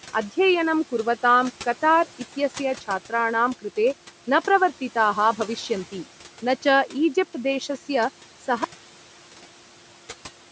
अध्ययनं कुर्वतां कतार् इत्यस्य छात्राणां कृते न प्रवर्तिताः भविष्यन्ति, न च ईजिप्ट् देशस्य